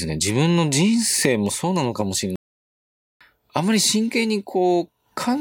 ね、自分の人生もそうなのかもしれあまり真剣にこう考